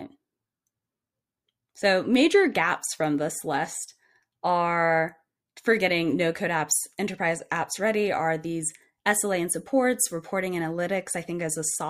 So, major gaps from this list are for getting no code apps, enterprise apps ready are these SLA and supports, reporting analytics, I think as a soft